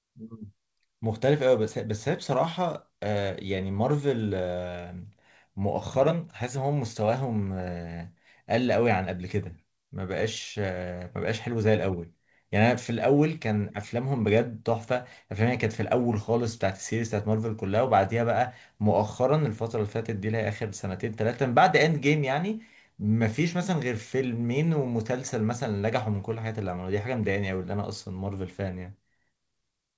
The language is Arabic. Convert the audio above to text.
مم. مختلف قوي بس بس هي بصراحة آه يعني مارفل آه مؤخرا حاسس ان هم مستواهم آه قل قوي عن قبل كده ما بقاش آه ما بقاش حلو زي الاول يعني انا في الاول كان افلامهم بجد تحفة افلامها كانت في الاول خالص بتاعت السيريز بتاعت مارفل كلها وبعديها بقى مؤخرا الفترة اللي فاتت دي اللي هي اخر سنتين ثلاثة من بعد اند جيم يعني ما فيش مثلا غير فيلمين ومسلسل مثلا نجحوا من كل الحاجات اللي عملوها دي حاجة مضايقاني قوي اللي انا اصلا مارفل فان يعني